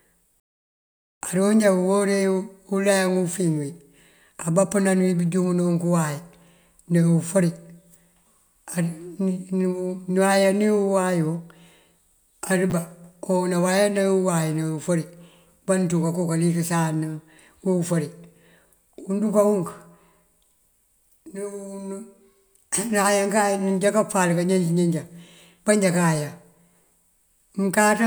aroon já uwore ufíiŋ wí abapënan ujúŋënunk wí away ná ufëri. anawayáani wí uway wun adubá, kon nawayáanan uway ná ufëri banţú kanko kalikësan wí ufëri. Wun wuduka wunk njá kefal këjenţ jenţën pa njá kawayáan.